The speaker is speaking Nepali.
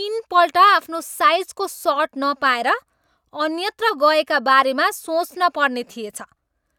तिनपल्ट आफ्नो साइजको सर्ट नपाएर अन्यत्र गएका बारेमा सोच्नपर्ने थिएछ।